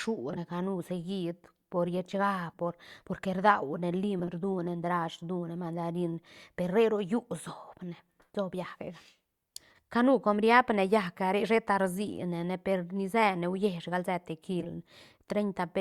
shune canu seguit por llechga por- porque rduane lim rdune ndrash rdune mandarin per re ro llú sobne sob llaä ge ga canu com riapne llaga re sheta rsi ne ne per ni sene huiesh gal se te kilne treinta pes